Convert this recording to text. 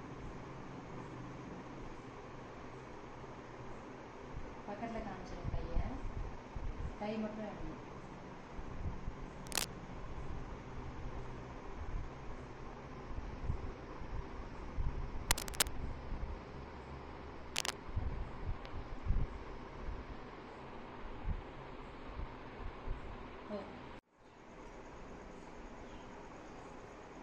பக்கத்தில் காமிச்சிடும் கையை கை மட்டும் எடுக்கணும்